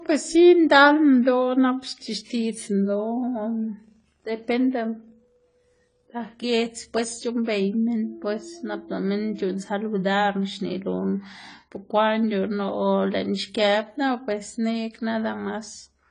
pues si ndal minndoꞌ nap xc̲h̲ixtiꞌdzná lo o depende ba giedz pues c̲h̲uꞌnnbeyná minn, pues nap lëꞌ minn c̲h̲uꞌnn saludarná, xneꞌ loná bukwaꞌn c̲h̲uꞌnn‑ná o lëꞌná xkëb no pues neꞌg nada mas.